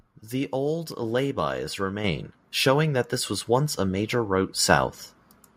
The old lay-bys remain, showing that this was once a major route south.